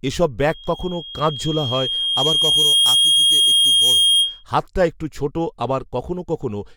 এসব ব্যাগ কখনও কাঁধঝোলা হয় আবার কখনও আকৃতিতে একটু বড়, হাতটা একটু ছোট আবার কখনও কখনও